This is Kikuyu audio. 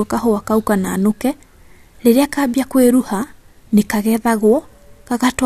kahũa kau kananũke. Rĩrĩa kambia kwĩruha, nĩkagethagwo, gagatwarwo